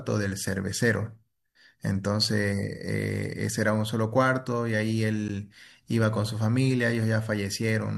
del cervecero. Entonces, eh, ese era un solo cuarto y ahí él iba con su familia, ellos ya fallecieron,